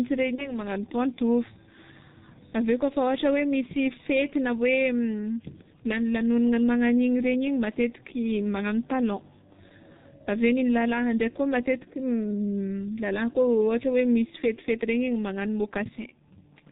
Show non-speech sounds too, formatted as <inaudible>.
regny magnagno pantofo, aveo kôfa ôhatra hoe misy fety na hoe lagnolagnonana magnan'igny regny igny matetiky magnagno talon, aveo nin'ny lalah ndraiky koa matetiky <hesitation> lalah koa ôhatra hoe misy fetifety regny igny magnagno moccassin.